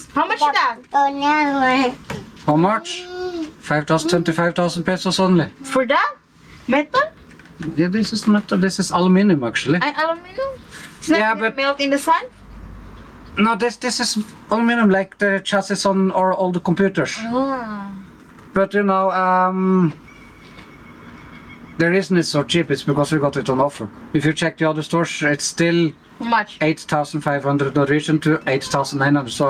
How much is that? How much? 25,000 pesos only. For that? Metal? Yeah, this is metal. This is aluminum actually. And aluminum? It's not yeah, but melt in the sun? No, this this is aluminum like the chassis on all the computers. Oh. But you know, um, the reason it's so cheap is because we got it on offer. If you check the other stores, it's still How much? 8,500 Norwegian to 8,900. So